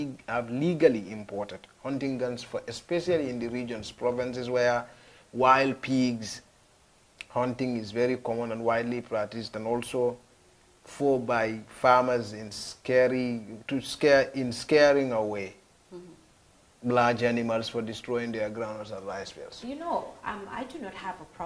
have, legally imported hunting guns, for, especially in the regions, provinces where wild pigs hunting is very common and widely practiced, and also for by farmers in scary to scare in scaring away mm-hmm. large animals for destroying their grounds and rice fields. You know, um, I do not have a problem